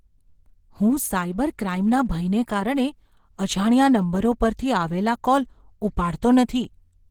હું સાયબર ક્રાઇમના ભયને કારણે અજાણ્યા નંબરો પરથી આવેલા કોલ ઉપાડતો નથી.